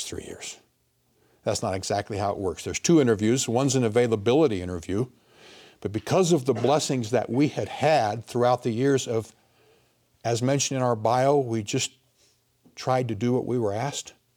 three years? That's not exactly how it works. There's two interviews. One's an availability interview, but because of the blessings that we had had throughout the years of, as mentioned in our bio, we just tried to do what we were asked.